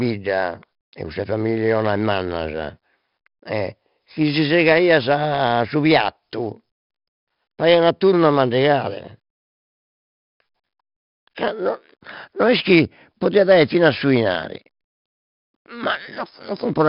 bidda, de cussas familionas mannas, chi si segaias su piattu, faghian a turnu a mandigare cando no est chi podiat aer fina su 'inari ma non non comporaiat